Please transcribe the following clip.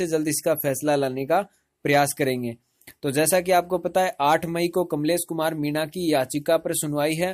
से जल्द इसका फैसला लाने का प्रयास करेंगे तो जैसा कि आपको पता है आठ मई को कमलेश कुमार मीणा की याचिका पर सुनवाई है